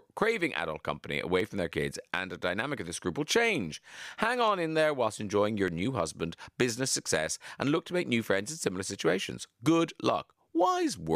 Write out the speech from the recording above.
craving adult company away from their kids, and the dynamic of this group will change. Hang on in there whilst enjoying your new husband, business success, and look to make new friends in similar situations. Good luck. Wise